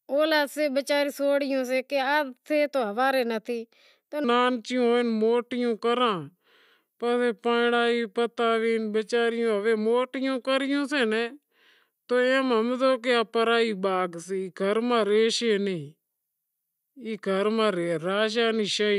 بولاں سے وچاریوں سوڑیوں سے نانچیوں ہتیوں موٹیوں کریوں سیں تو ہمزو پرائی بھاگ سے گھر میں رہشے نیں ای گھر ماں رہانشنڑ جیوی شے